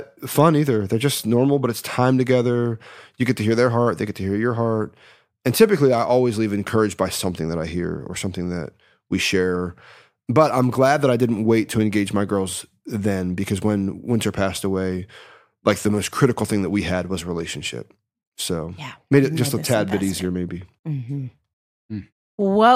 fun either. They're just normal, but it's time together. You get to hear their heart, they get to hear your heart. And typically, I always leave encouraged by something that I hear or something that we share. But I'm glad that I didn't wait to engage my girls then because when Winter passed away, like the most critical thing that we had was relationship. So yeah, made it just a tad bit easier, maybe. Mm-hmm. What